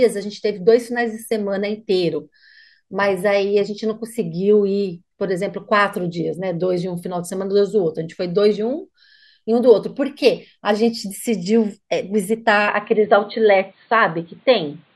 a gente teve dois finais de semana inteiro, mas aí a gente não conseguiu ir, por exemplo, quatro dias, né? Dois de um final de semana, dois do outro. A gente foi dois de um e um do outro. Por quê? A gente decidiu é, visitar aqueles outlets, sabe, que tem,